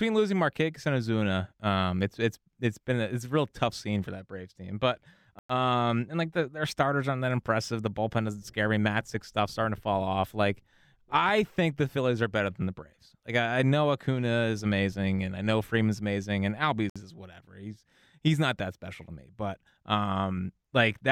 losing Marquez and Ozuna, um, it's it's it's been a, it's a real tough scene for that Braves team, but. Um, and like the, their starters aren't that impressive. The bullpen doesn't scare me. Matt six stuff starting to fall off. Like, I think the Phillies are better than the Braves. Like, I, I know Acuna is amazing, and I know Freeman's amazing, and Albies is whatever. He's he's not that special to me. But um, like